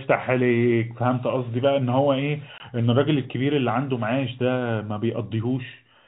يفتح عليك فهمت قصدي بقى ان هو ايه ان الراجل الكبير اللي عنده معاش ده ما بيقضيهوش